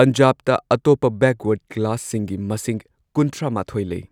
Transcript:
ꯄꯟꯖꯥꯕꯇ ꯑꯇꯣꯞꯄ ꯕꯦꯛꯋꯥꯔꯗ ꯀ꯭ꯂꯥꯁꯁꯤꯡꯒꯤ ꯃꯁꯤꯡ ꯀꯨꯟꯊ꯭ꯔꯥ ꯃꯥꯊꯣꯏ ꯂꯩ꯫